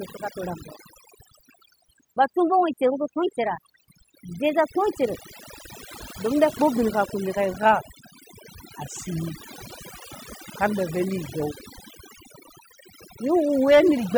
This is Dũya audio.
tsuke atorhambo ba tsumbo ngɔ itser ngo zĩ tɔɔ itserha dze zĩ atɔ itser domin mbi kpɔ ubinkpukpii mbi ka gha ashur neba vɛu mbi ivɛu nebawu nerh